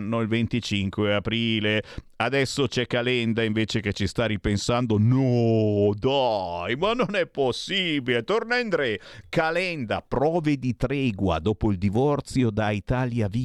il 25 aprile. Adesso c'è Calenda invece che ci sta ripensando. No, dai, ma non è possibile. Torna in tre. Calenda, prove di tregua dopo il divorzio da Italia